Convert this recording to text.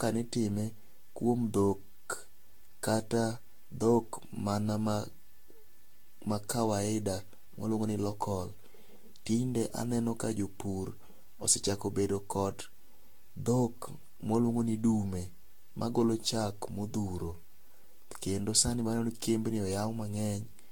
kitime kuom dhok kata dhok mana ma ma kawaida waluongo ni local tinde aneno ka jopur osebdeo kod dhok mwaluongo ni dume magolo chak modhuro kendo waneno kembi oyaw mang'eny